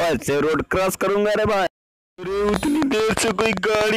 वैसे road cross करूंगा रे भाई अरे उतनी देर से कोई गाड़ी